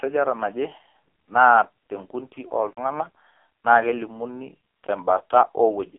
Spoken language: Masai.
esajata naje naa tenkumpi oo ltunganaka naa kelimuni te bata oo wuejitin